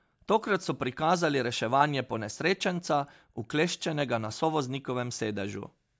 Tokrat so prikazali reševanje ponesrečenca, ukleščenega na sovoznikovem sedežu.